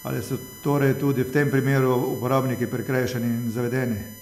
Ali so torej tudi v tem primeru uporabniki prikrajšani in zavedeni?